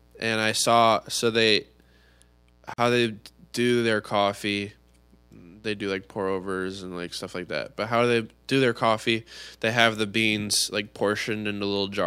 and I saw so they how they do their coffee. They do like pour overs and like stuff like that. But how they do their coffee, they have the beans like portioned into little